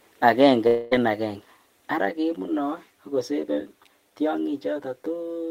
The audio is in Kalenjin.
akeng'a en akeng'e, araa kimut Noah ak koseven tiong'i choton tuukul